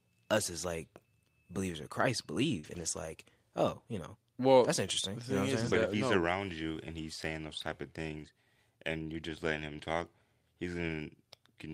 us as like believers in Christ believe, and it's like, oh, you know, well, that's interesting. You know is, but that, if he's no. around you and he's saying those type of things, and you're just letting him talk, he's gonna